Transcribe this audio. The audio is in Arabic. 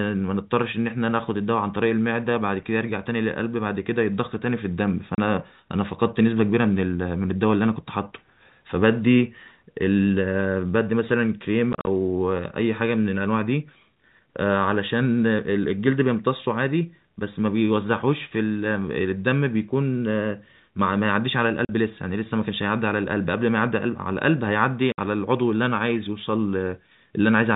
ما نضطرش ان احنا ناخد الدواء عن طريق المعدة بعد كده يرجع تاني للقلب بعد كده يتضخ تاني في الدم فانا انا فقدت نسبة كبيرة من ال... من الدواء اللي انا كنت حاطه فبدي ال... بدي مثلا كريم او اي حاجة من الانواع دي آه، علشان ال- الجلد بيمتصه عادي بس ما بيوزعهوش في ال... الدم بيكون آه، مع ما يعديش على القلب لسه يعني لسه ما كانش هيعدي على القلب قبل ما يعدي على القلب على القلب هيعدي على العضو اللي انا عايز يوصل آه، اللي انا عايز